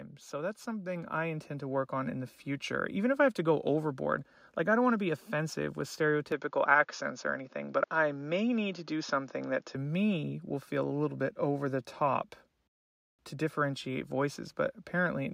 So that's something I intend to work on in the future, even if I have to go overboard. Like, I don't want to be offensive with stereotypical accents or anything, but I may need to do something that to me will feel a little bit over the top to differentiate voices, but apparently it